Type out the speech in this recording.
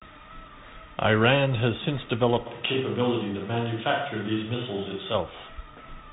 Iran has since developed the capability to manufacture these missiles itself.